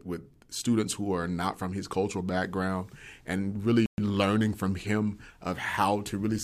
with students who are not from his cultural background and really learning from him of how to really